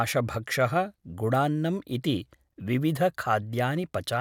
माशभक्षः गुडान्नम् इति विविधखाद्यानि पचामि